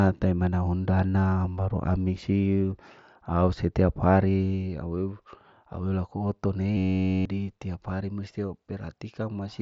tai mana undana baru ami siu, au setiap hari aweu aweu laku oto nei jadi, tiap hari musti au perhatikan